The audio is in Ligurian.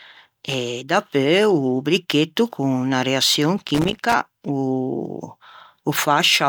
e dapeu o bricchetto con unna reaçion chimica o fa a